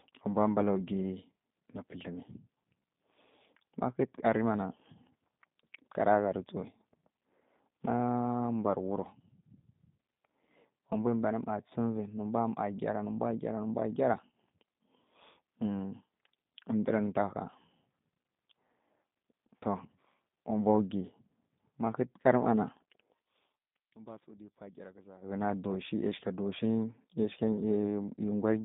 wa mbwa mbala wgi nǝ pǝdlǝmi ma hǝ tǝgharǝ ˈma na tǝghara gharǝ tsuwi ma mbwa rǝ wuro wa mbwi mbanǝ ˈma tsǝmǝ vi nǝ mbwa ˈma ghara nǝ mbwa ghara nǝ mbwa ghara mmh dǝrǝ nǝta haa to wa mbwa wgi ma hǝtǝgharǝ ˈma na nǝ mbwa tsu di pwa gyara ghǝza ghǝni doshi ˈyshgha doshi e nwgargi